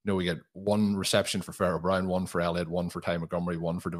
know, we get one reception for Pharaoh Brown, one for Elliott, one for Ty Montgomery, one for